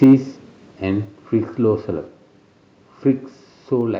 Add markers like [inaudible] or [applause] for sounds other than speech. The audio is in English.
Friskies and [unintelligible] Frisolac